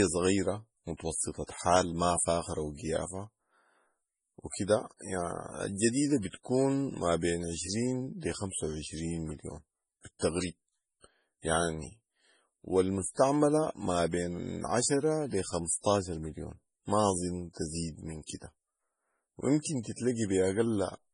صغيره متوسطه حال ما فاخره وقيافه و كده الجديده بتكون ما بين عشرين لي خمس وعشرين مليون بالتقريب يعني والمستعمله مابين عشره لي خمسطاشر مليون ما اظنها تزيد من كده وامكن تتلقي بي اقل